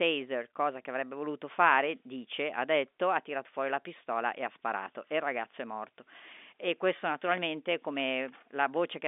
taser, cosa che avrebbe voluto fare, dice, ha detto, ha tirato fuori la pistola e ha sparato e il ragazzo è morto. E questo naturalmente, come la voce che